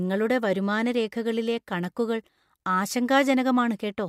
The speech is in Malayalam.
നിങ്ങളുടെ വരുമാന രേഖകളിലെ കണക്കുകള്‍ ആശങ്കാജനകമാണ് കേട്ടോ.